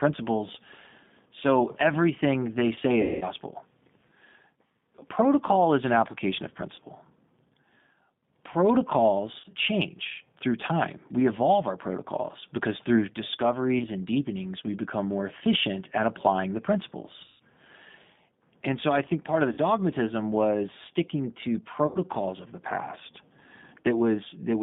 principles, so everything they say gospel protocol is an application of principle. Protocols change through time. We evolve our protocols because through discoveries and deepenings, we become more efficient at applying the principles. And so I think part of the dogmatism was sticking to protocols of the past that was that